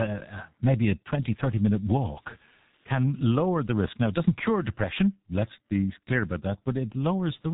uh, maybe a 20, 30 minute walk can lower the risk. Now, it doesn't cure depression. Let's be clear about that, but it lowers the